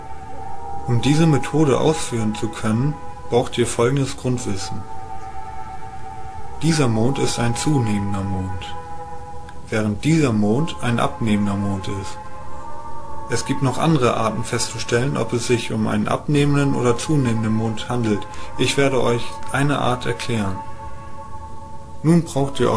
Um diese Methode ausführen zu können, braucht ihr folgendes Grundwissen. Dieser Mond ist ein zunehmender Mond während dieser Mond ein abnehmender Mond ist. Es gibt noch andere Arten festzustellen, ob es sich um einen abnehmenden oder zunehmenden Mond handelt, ich werde euch eine Art erklären. Nun braucht ihr